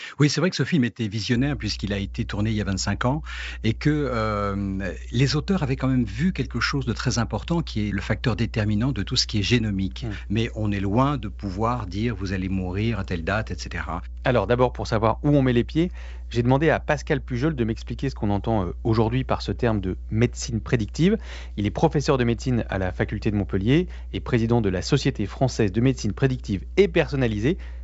Oui, c'est vrai que ce film était visionnaire puisqu'il a été tourné il y a 25 ans et que euh, les auteurs avaient quand même vu quelque chose de très important qui est le facteur déterminant de tout ce qui est génomique. Mmh. Mais on est loin de pouvoir dire vous allez mourir à telle date, etc. Alors d'abord, pour savoir où on met les pieds, j'ai demandé à Pascal Pujol de m'expliquer ce qu'on entend euh, aujourd'hui par ce terme de médecine prédictive. Il est professeur de médecine à la faculté de Montpellier et président de la Société française de médecine prédictive et personnalisée,